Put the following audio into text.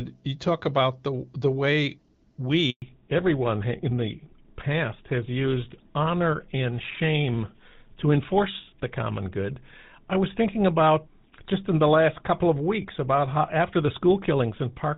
you talk about the the way we, everyone in the past, has used honor and shame to enforce the common good. I was thinking about just in the last couple of weeks about how after the school killings in